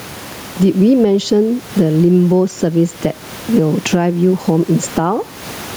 did we mention the limbo service that will drive you home in style